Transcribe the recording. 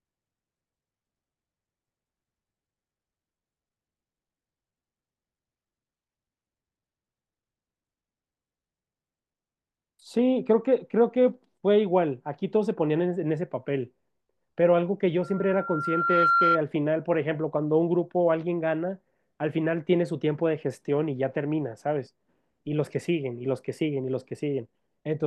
Sí, creo que, creo que fue igual. Aquí todos se ponían en, en ese papel. Pero algo que yo siempre era consciente es que al final, por ejemplo, cuando un grupo o alguien gana, al final tiene su tiempo de gestión y ya termina, ¿sabes? Y los que siguen, y los que siguen, y los que siguen. Entonces